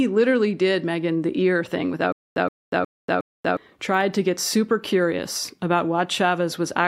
literally did, Megan, the ear thing without tried to get super curious about what Chavez was